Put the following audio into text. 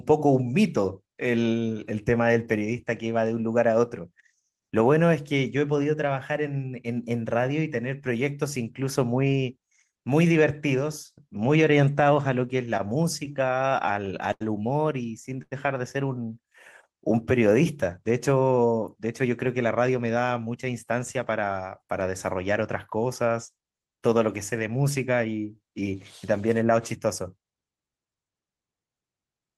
poco un mito el, el tema del periodista que va de un lugar a otro. Lo bueno es que yo he podido trabajar en, en, en radio y tener proyectos incluso muy, muy divertidos, muy orientados a lo que es la música, al, al humor y sin dejar de ser un, un periodista. De hecho, de hecho, yo creo que la radio me da mucha instancia para, para desarrollar otras cosas, todo lo que sé de música y, y, y también el lado chistoso.